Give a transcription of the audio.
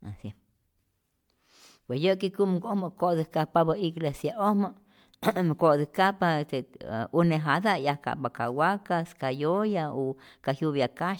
es eso, pue yä'ki kumku'ojmä ko'täjkajpapä iglesia'ojmä, ko'täjkajpa jetä une jata'i 'yajka'pa ka wakas, ka yoya, u ka jyupa kasyi,